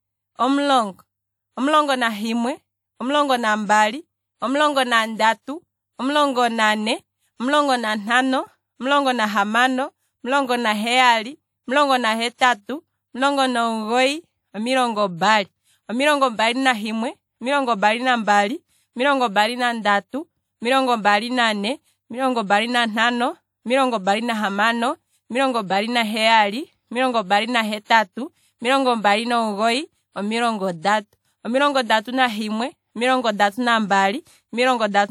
omulongo, omulongo nahimwe, omulongo nambali, omulongo nandatu, omulongo niine, omulongo nantano, omulongo nahamano. omulongo naheyali. omulongo nahetatu. omulongo nomugoyi, omulongo mbali, omilongo mbali nahimwe, omilongo mbali nambali, omilongo mbali nandatu, omilongo mbali niine, omilongo mbali nantano, omilongo mbali nahamano, omilongo mbali naheyali, omilongo mbali nahetatu, omilongo mbali nomugoyi, omilongo ndatu, omilongo ndatu nahimwe, omilongo ndatu nahimwe, omilongo ndatu nambali, omilongo ndatu